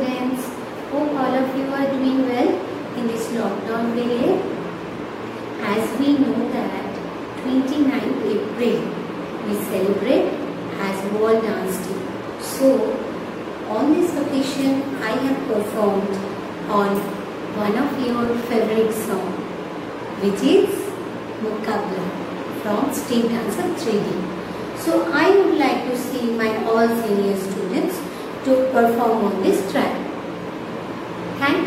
students. Hope all of you are doing well in this lockdown period. As we know that 29th April we celebrate as World Dance Day. So on this occasion I have performed on one of your favorite song which is Muqabla from Street Dancer 3D. So I would like to see my all senior students to perform on this track. Thank